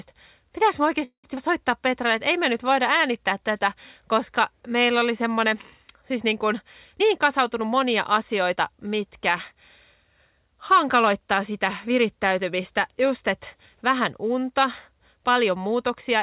että pitääkö mä oikeasti soittaa Petralle, että ei me nyt voida äänittää tätä, koska meillä oli semmoinen Siis niin, kuin, niin kasautunut monia asioita, mitkä hankaloittaa sitä virittäytymistä. Just, että vähän unta, paljon muutoksia